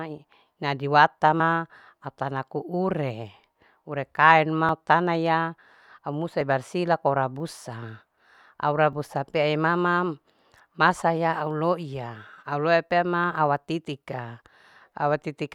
ina adiwata ma au tana aku ure. ura kaenu au tana ya au musua barsih laku au rabusa. au rabusa pea imama masaya au loiya. au loiya pea ima au atitika. au atitika